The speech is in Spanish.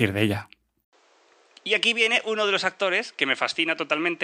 de ella. Y aquí viene uno de los actores que me fascina totalmente,